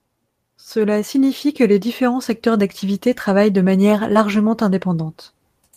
Cela signifie que les différents secteurs d’activité travaillent de manière largement indépendante.